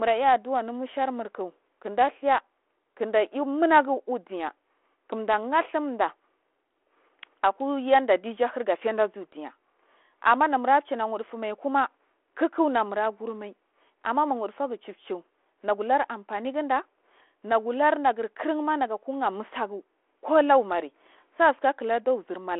mur i adua anumusharmurk kinda dhakinda i munagu u duniya kin da gha tsumda aku yanddi iju fenda du duniya amma namura cina wudu, fumai kuma kikkuna mura gurmai amma ma wuɗufagu chubchu nagulaur anfanigida nagulaur nagu kirinma naguku gha mutsagu kolaumari sabrika kiladur zir mala